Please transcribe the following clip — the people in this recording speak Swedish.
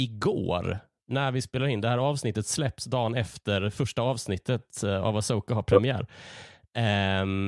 igår när vi spelar in. Det här avsnittet släpps dagen efter första avsnittet eh, av Asoka har premiär. Um,